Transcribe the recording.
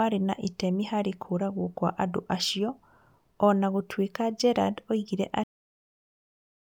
warĩ na itemi harĩ kũũragwo kwa andũ acio, o na gũtuĩka Gerald oigire